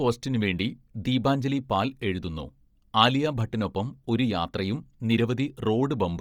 പോസ്റ്റിനുവേണ്ടി ദീപാഞ്ജലി പാൽ എഴുതുന്നു, 'ആലിയ ഭട്ടിനൊപ്പം ഒരു യാത്രയും നിരവധി റോഡ് ബമ്പുകളും.